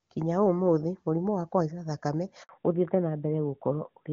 nginya ũmũthĩ, mũrimũ wa kũhaica thakame ũthiĩte na mbere gũkorwo ũrĩ